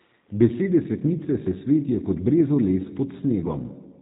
Besede svetnice se svetijo kot brezov les pod snegom.